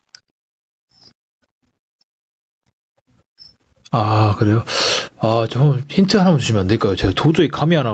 아, 그래요? 아, 저 힌트 하나만 주시면 안 될까요? 제가 도저히 감이 안